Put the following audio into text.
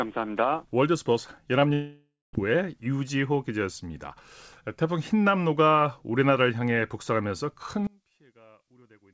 감사합니다. 월드스포스 연합뉴스 영문뉴스부의 유지호 기자였습니다. 태풍 흰남노가 우리나라를 향해 북상하면서 큰 피해가 우려되고 있는데요.